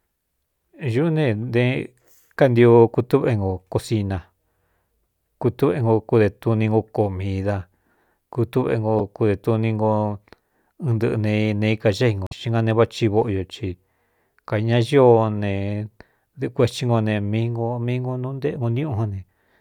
Ñuꞌú ne kantio kutúꞌve nko kosina kutuꞌve no kude tuni nó ko miī da kutuꞌv no kudē tuni no ɨn ntɨꞌɨ ne nee i kaxé i ngo i nga ne váꞌachi vóꞌo yo ci kaña ñío nedɨkuetí nko ne m min n néꞌgo niuꞌu á ne